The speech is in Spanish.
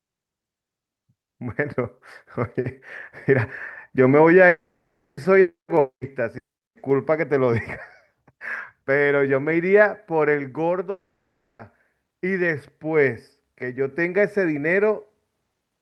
bueno, oye, mira, yo me voy a soy egoísta, sí, culpa que te lo diga, pero yo me iría por el gordo Y después que yo tenga ese dinero,